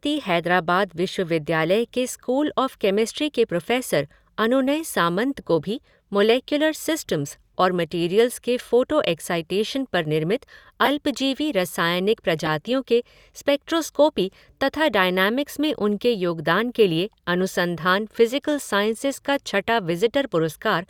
हैदराबाद विश्वविद्यालय के school of chemistry के प्रोफ़ेसर अनुनय सामंत को भी मोलेक्यूलर सिस्टम्स और मैटेरियल्स के फ़ोटो एक्साइटेशन पर निर्मित अल्पजीवी रासायनिक प्रजातियों के स्पेक्ट्रोस्कोपी तथा डायनैमिक्स में उनके योगदान के लिए अनुसंधान फ़िजिकल साईंसेज़ का छठा विज़िटर पुरस्कार